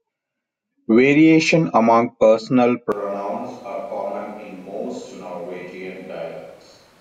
Variation among personal pronouns are common in most Norwegian dialects.